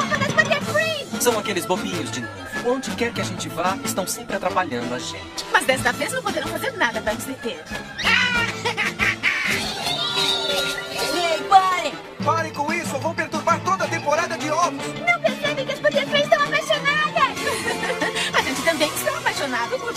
roubando as Butterfree! São aqueles bobinhos de novo. Onde quer que a gente vá, estão sempre atrapalhando a gente. Mas desta vez não poderão fazer nada para nos deter. Ei, parem! Parem com isso, vão perturbar toda a temporada de ovos. Não percebem que as Butterfree estão apaixonadas? a gente também está apaixonado por